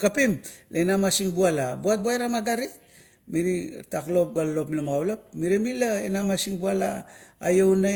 kapim la ina masingbula buat, buaram agarit. Miri tatak lop ga lop mila magaulap miremi la ina masinbuala a ioua